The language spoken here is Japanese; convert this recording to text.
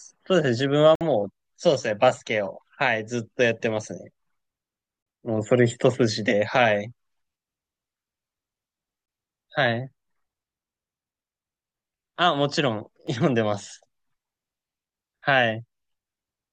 うですね。自分はもう、そうですね。バスケを、はい、ずっとやってますね。もうそれ一筋で、はい。はい。あ、もちろん、読んでます。はい。